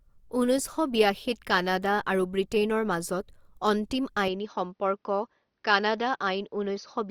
ঊনৈছ শ বিয়াশীত কানাডা আৰু ব্ৰিটেইনৰ মাজত অন্তিম আইনী সম্পৰ্ক কানাডা আইন ঊনৈছ শ